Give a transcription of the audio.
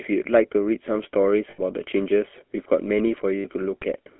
if you'd like to read some stories about the changes we've got many for you to look at